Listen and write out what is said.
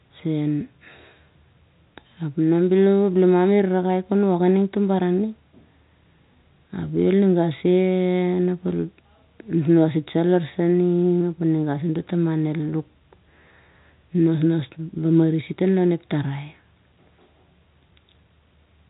na bel ol rarakai kow wok i ning toh baran ning. ap i ol ninga sen ap ol nosnos itsar lar sen ning, ap amtoh taman el nosnos mamaris lon ep tarai